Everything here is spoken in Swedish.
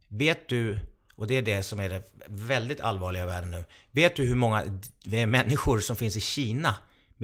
Vet du, och det är det som är det väldigt allvarliga i världen nu. Vet du hur många människor som finns i Kina med